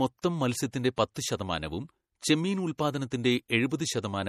മൊത്തം മത്സ്യത്തിൻ്റെ പത്ത് ശതമാനവും ചെമ്മീൻ ഉൽപ്പാദനത്തിൻ്റെ എഴുപത് ശതമാനവും